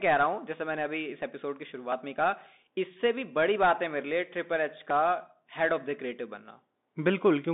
कह रहा हूँ जैसे मैंने अभी इस एपिसोड की शुरुआत में कहा इससे भी बड़ी बात है मेरे लिए ट्रिपल एच का हेड ऑफ द क्रिएटिव बनना बिल्कुल